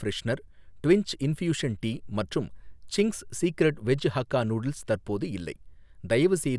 freshener Twinings infusion tea மற்றும் Ching's Secret veg hakka noodles தற்போது இல்லை, தயவுசெய்து